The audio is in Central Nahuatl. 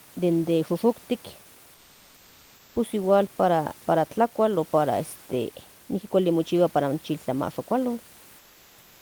den shushuktik pues para tlakual nijki kuali mochihus para in chiltlamashkualotl.